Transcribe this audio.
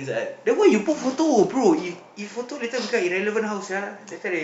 then why you put photo bro if if photo later become irrelevant how sia later they